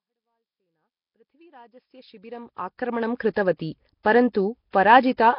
गाहडवाल सेना पृथ्वीराजस्य शिबिरं आक्रमणं कृतवती, परन्तु पराजिता